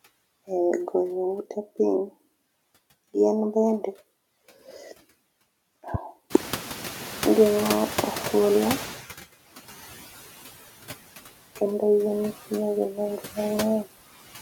e goyo ute piny. Yien bende geng'o ofula kendo yien bende nigi nengo ne